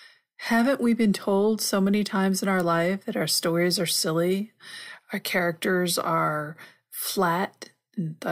Haven't we been told so many times in our life that our stories are silly, our characters are flat, that